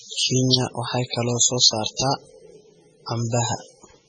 Kenya waxay kaloo soo saartaa canbaha.